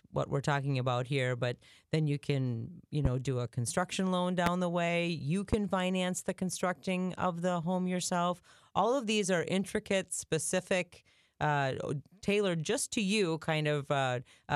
what we're talking about here but then you can you know do a construction loan down the way you can finance the constructing of the home yourself all of these are intricate specific uh, tailored just to you kind of uh,